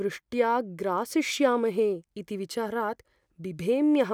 वृष्ट्या ग्रासिष्यामहे इति विचारात् बिभेम्यहम्।